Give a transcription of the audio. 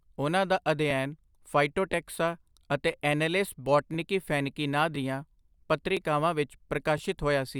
ਉਨ੍ਹਾਂ ਦਾ ਅਧਿਐਨ ਫ਼ਾਈਟੋਟੈਕਸਾ ਅਤੇ ਐਨੇਲੇਸ ਬੌਟਨਿਕੀ ਫ਼ੈਨਿਕੀ ਨਾਂਅ ਦੀਆਂ ਪੱਤ੍ਰਿਕਾਵਾਂ ਵਿੱਚ ਪ੍ਰਕਾਸ਼ਿਤ ਹੋਇਆ